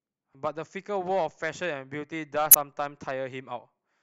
but the fickle world of fashion and beauty does sometime tire him out